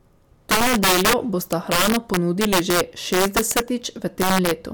To nedeljo bosta hrano ponudili že šestdesetič v tem letu.